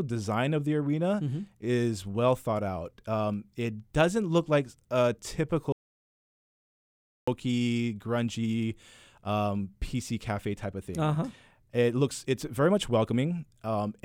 design of the arena mm-hmm. is well thought out. Um, it doesn't look like a typical smoky, grungy um, PC cafe type of thing. Uh-huh. It looks it's very much welcoming, um,